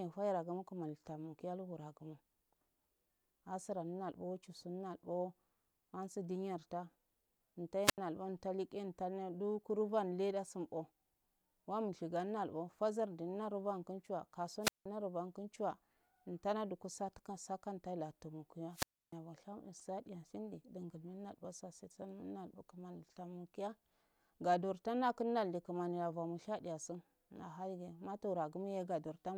tumeteragu kumani tamu ki yal huro kumo asura minalbo chusunalbo ansi duniyarta ntainalbo taligi ntaligin tanna du kuruvan ledusunbo washigannalbo fazarduniya raban kuchwa kasun duniya ruba kinchuwa uutanado kusatinwa sukan taila tumu kuya bamal tad shadiya sine dungul me nasesa sunnodbo kumani yil tamokiya.